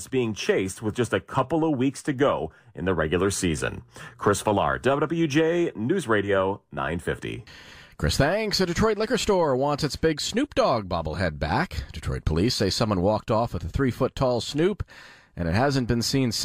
being chased with just a couple of weeks to go in the regular season. Chris Villar, WWJ News Radio 950. Chris, thanks. A Detroit liquor store wants its big Snoop Dogg bobblehead back. Detroit police say someone walked off with a three foot tall Snoop, and it hasn't been seen